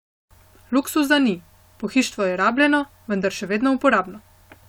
Luksuza ni, pohištvo je rabljeno, vendar še vedno uporabno.